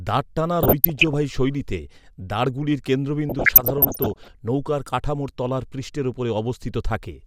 দাঁড় টানার ঐতিহ্যবাহী শৈলীতে, দাঁড়গুলির কেন্দ্রবিন্দু, সাধারণত নৌকার কাঠামোর তলার পৃষ্ঠের উপরে অবস্থিত থাকে।